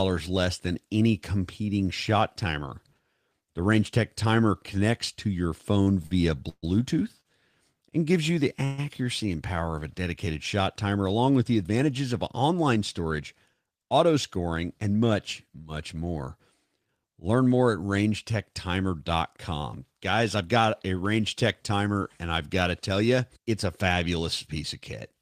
less than any competing shot timer. The Range Tech timer connects to your phone via Bluetooth and gives you the accuracy and power of a dedicated shot timer, along with the advantages of online storage, auto scoring, and much, much more. Learn more at rangetechtimer.com. Guys, I've got a Range Tech timer, and I've got to tell you, it's a fabulous piece of kit.